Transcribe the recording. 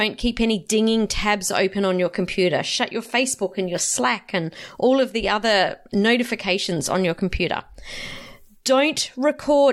don't keep any dinging tabs open on your computer. Shut your Facebook and your Slack and all of the other notifications on your computer. Don't record